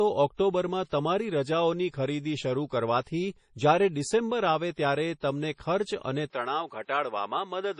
તો ઑક્ટોબરમાં તમારી રજાઓની ખરીદી શરૂ કરવાથી જ્યારે ડિસેમ્બર આવે ત્યારે તમને ખર્ચ અને તણાવ ઘટાડવામાં મદદ